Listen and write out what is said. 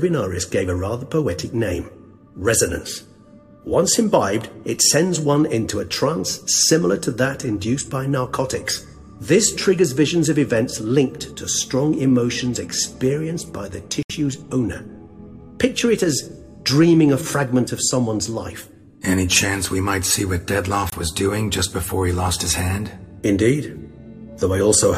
Covinaris gave a rather poetic name, resonance. Once imbibed, it sends one into a trance similar to that induced by narcotics. This triggers visions of events linked to strong emotions experienced by the tissue's owner. Picture it as dreaming a fragment of someone's life. Any chance we might see what Dettlaff was doing just before he lost his hand? Indeed. Though I also